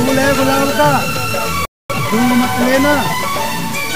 फूल है गुलाब का फूल मत लेना